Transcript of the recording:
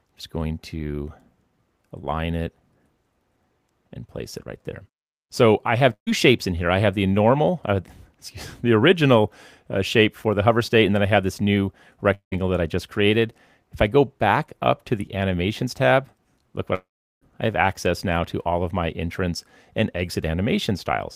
just going to align it and place it right there. So I have two shapes in here. I have the normal, uh, the original uh, shape for the hover state, and then I have this new rectangle that I just created. If I go back up to the animations tab, look what I have access now to all of my entrance and exit animation styles.